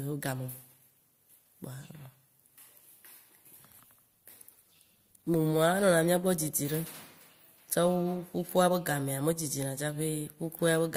be ga me kpoa. Mumua enɔna mìagbɔ dzidziɖe tsɔwu ƒuƒua be game me dzidzina tsaƒe ƒuƒua be